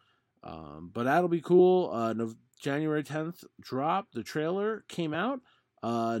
Um, but that'll be cool. Uh, no, January 10th drop. The trailer came out. Uh,